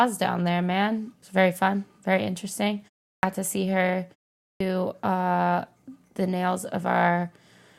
down there, man. It's very fun, very interesting. Got to see her do uh, the nails of our